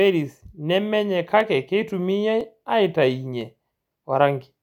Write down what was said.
berries nemenyae kake keitumiyai aitainye orangi.